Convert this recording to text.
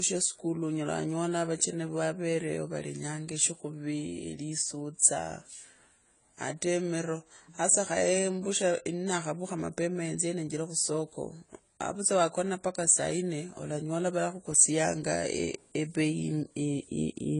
sheskuli onyela wanyola vacheni vavereyo valenyaa eshikhuvii lisulsa ata avutsa waakona paka saa yine olanyola valakhukasianga ebei ii